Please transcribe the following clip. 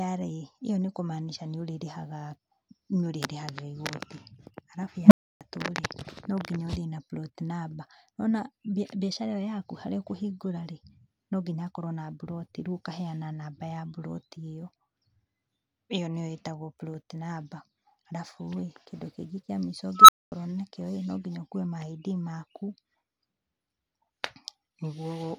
KRA. ĩyo nĩ kũmaanica rĩu nĩ ũrĩrĩhaga nĩ ũrĩrĩhagĩra igoti, arabu gatatũ no nginya ũthiĩ na plot number. Nĩwona mbiacara ĩyo yaku, harĩa ũkũhingũra rĩ, no nginya hakorwo na mburoti rĩu ũkaheana namba ya mburoti ĩyo. ĩyo nĩyo ĩtagwo plot number. Arabuĩ kĩndũ kĩngĩ kĩa mũico ũngĩkorwo nakĩo ĩ, no nginya ũkue ma ID maku nĩguo